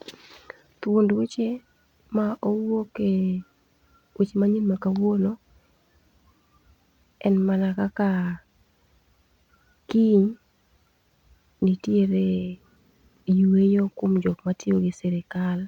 Thuond weche ma owuok e weche manyien makawuono en mana kaka kiny nitiere yweyo kuom jok matiyo gi sirkal